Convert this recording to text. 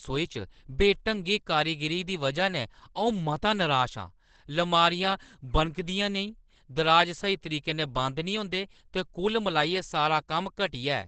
रसोई च बेढंगी कारीगरी दी वʼजा नै अऊं मता नराश आं । लमारियां बनकी दियां नेईं, दराज स्हेई तरीके नै बंद निं होंदे ते कुल मलाइयै सारा कम्म घटिया ऐ।